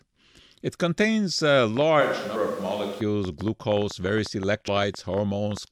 It contains a large number of molecules, glucose, various electrolytes, hormones,